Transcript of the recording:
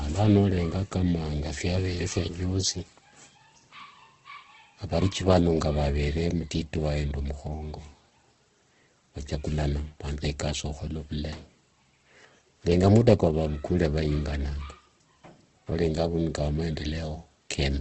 Nolenga ngephiavere phia juzi, avaruchi vano ngavavere mtiti nende mukhongo vachagulana, linga muda kwavavukule nivaingana, nolinga avundu ngao maendeleo kemere